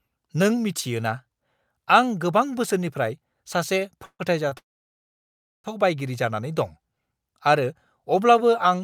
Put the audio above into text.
नों मिथियो ना, आं गोबां बोसोरनिफ्राय सासे फोथायजाथाव बायगिरि जानानै दं, आरो अब्लाबो आं